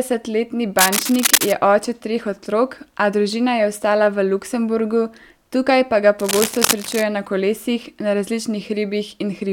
Triinpetdesetletni bančnik je oče treh otrok, a družina je ostala v Luksemburgu, tukaj pa ga pogosto srečujejo na kolesu, na različnih hribih in